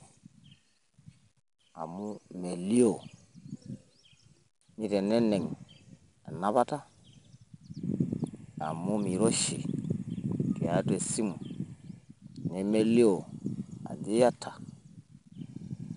amu imelio, niteneneng enapata amu meiroshi tiatua esimu, nemelio ajo iyata.